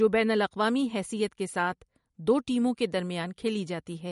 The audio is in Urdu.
بین الاقوامی حیثیت کے ساتھ دو ٹیموں کے درمیان کھیلی جاتی